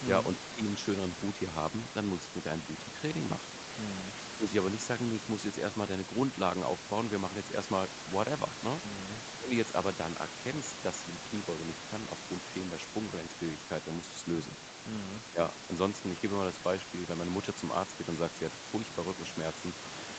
Mhm. Ja, und will die einen schöneren Booty haben, dann muss ich mit deinem Booty-Training machen. Mhm. Jetzt muss ich aber nicht sagen, nee, ich muss jetzt erstmal deine Grundlagen aufbauen, wir machen jetzt erstmal whatever. Ne? Mhm. Wenn du jetzt aber dann erkennst, dass sie die Kniebeuge nicht kann, aufgrund fehlender Sprunggelenksbeweglichkeit, dann musst du es lösen. Mhm. Ja, ansonsten, ich gebe immer das Beispiel, wenn meine Mutter zum Arzt geht und sagt, sie hat furchtbar Rückenschmerzen,